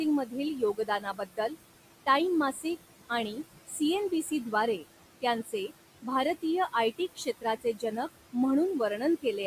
योगदानाबद्दल, टाइम मासिक आणि सीएनबीसीद्वारे, त्यांचे 'भारतीय आयटी क्षेत्राचे जनक' म्हणून वर्णन केले